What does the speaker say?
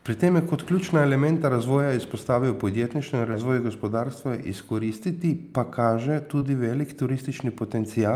Pri tem je kot ključna elementa razvoja izpostavil podjetništvo in razvoj gospodarstva, izkoristiti pa kaže tudi velik turistični potencial